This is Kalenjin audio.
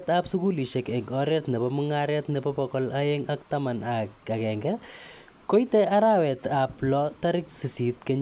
ab sukulishe eng oret nebo mungaret nebo pokol aeng ak taman akenge koite arawet ab loo taik sisit